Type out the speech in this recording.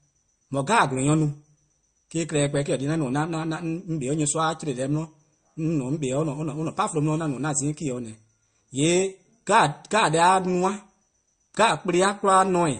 'de :on 'ye :gwlor-nyor 'jeh no, en-: klehkpeh :eh-: :korn 'dhih 'on no-a 'o 'de 'on 'kpa 'de nyorsoa-a' :chlee-deh 'di, 'de 'on no :ao' 'on 'kpa 'de 'an-a' 'bafluh 'di 'an no-a 'an za-ih :ne 'o, :yee' deh 'jeh-a no-a, kpleh 'jeh-a 'kmo :ne-dih :eh,